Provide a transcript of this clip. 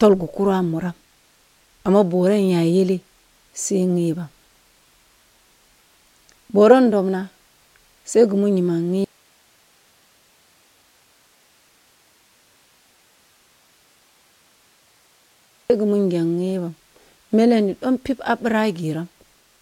tol gu kuro a muram amma bore inya yel yele sai i nyebam, bora in dob na sai gumi nyiman nyebam sai gimi ngyam ngebam mele ni dompib a bira a giram,